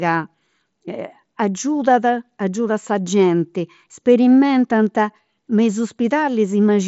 ca agiudat, agiudat sa genti, sperimentant me is uspidalis i' mexinas